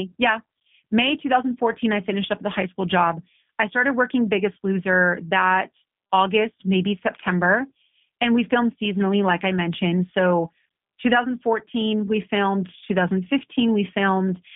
Yeah. May 2014, I finished up the high school job. I started working Biggest Loser that August, maybe September. And we filmed seasonally, like I mentioned. So 2014, we filmed. 2015, we filmed.